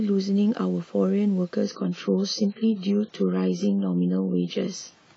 loosening our foreign worker controls simply due to rising nominal wages